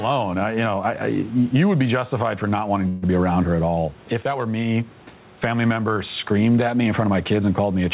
alone, I, you know, I, I, you would be justified for not wanting to be around her at all. If that were me, family member screamed at me in front of my kids and called me a